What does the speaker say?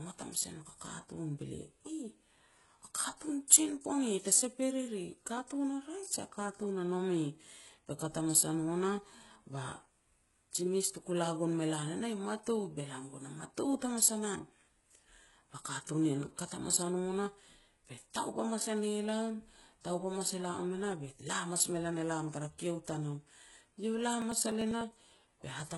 ngot hamas e nouk a katun, "Eeh, a katun jen pone te sep e riri, katun a raeh jia katun a nome." Be kat hamas a no nah ba ji mes tuku la gon me lan e ah e mataut be lam gon e mataut hamas a nam. Ba katun nien e kat hamas a no nah be taup hamas e ne lam, taup hamas e lam enah be la hamas me lan e lam tara kiu tanou. Eiau la hamas al e nah be hat